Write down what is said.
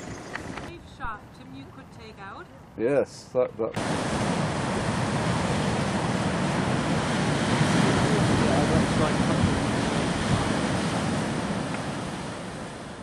Yes, that, that.